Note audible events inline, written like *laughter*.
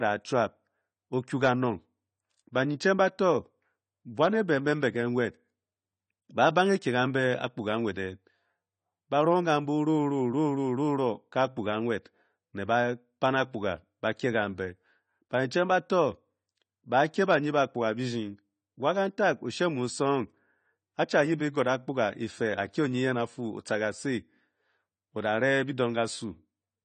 oria tube *hesitation* oku ga nor bachin ba tor buan ne be mbe mbe le nwed ba meuni ke cam be aphorga m ewed ba long ca be orong orang he be ba mey kanbe apkoga mueud oche ye be bam apkorga ba fe ora ke oye yen ofu ora re kedung ga su